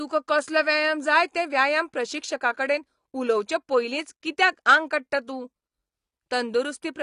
तुका कसलो व्यायाम जाय तें व्यायाम प्रशिक्षकाकडेन उलोवचे पयलींच कित्याक आंग काडटा तूं? तंदुरुस्ती